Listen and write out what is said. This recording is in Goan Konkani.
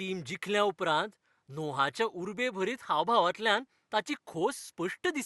टीम जिखल्याउपरांत नोहाच्या उर्बेभरीत हावभावांतल्यान ताची खोस स्पश्ट